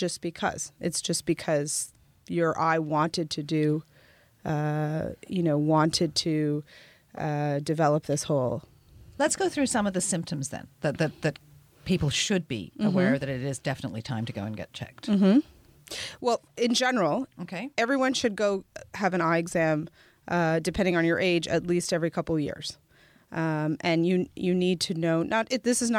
just because. It's just because your eye wanted to do, uh, you know, wanted to uh, develop this hole. Let's go through some of the symptoms then that that, that people should be mm-hmm. aware that it is definitely time to go and get checked. Mm-hmm. Well, in general, okay, everyone should go have an eye exam, uh, depending on your age, at least every couple of years. Um, and you you need to know not it, this is not